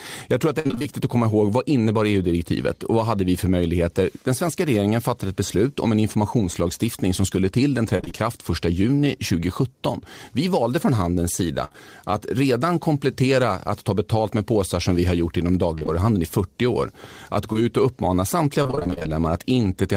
jag tror att det är ändå viktigt att komma ihåg vad innebar EU-direktivet och vad hade vi för möjligheter. Den svenska regeringen fattade ett beslut om en informationslagstiftning som skulle till. Den trädde i kraft 1 juni 2017. Vi valde från handelns sida att redan komplettera att ta betalt med påsar som vi har gjort inom dagligvaruhandeln i 40 år. Att gå ut och uppmana samtliga våra medlemmar att inte